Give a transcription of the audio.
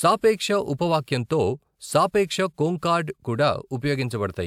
సాపేక్ష ఉపవాక్యంతో సాపేక్ష కొంకార్డ్ కూడా ఉపయోగించబడతాయి.